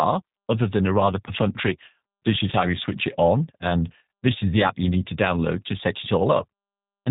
car, other than a rather perfunctory, this is how you switch it on, and this is the app you need to download to set it all up. And